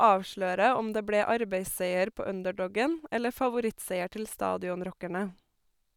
avsløre om det ble arbeidsseier på underdogen , eller favorittseier til stadionrockerne.